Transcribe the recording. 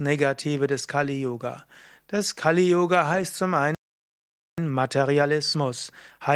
Negative des Kali-Yoga? Das Kali-Yoga heißt zum einen Materialismus, heißt,